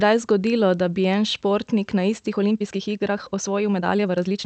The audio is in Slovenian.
kdaj zgodilo, da bi en športnik na istih olimpijskih igrah osvojil medalje v različnih